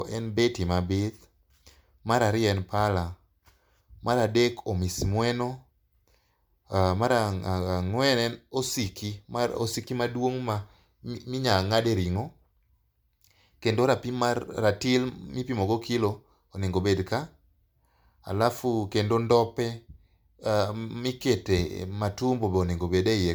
en beti mabith, mar ariyo en pala, mar adek omismweno, mar ang'wen en osiki, osiki maduong' minya ng'ade ring'o kendo ratil mipimogo kilo onego bed ka alafu kendo ndope mikete matumbo bonego bed e iye